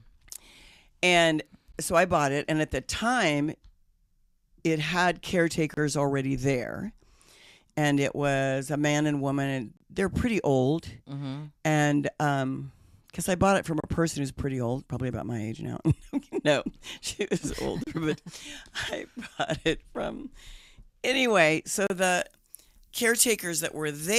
and so i bought it and at the time it had caretakers already there and it was a man and woman and they're pretty old mm-hmm. and um because I bought it from a person who's pretty old, probably about my age now. no, she was older, but I bought it from. Anyway, so the caretakers that were